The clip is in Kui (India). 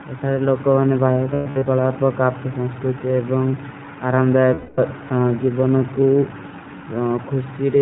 ଅଥାଲେ ଲୋଗୋ ଵାନେ ଭାଯା କାର୍ଜ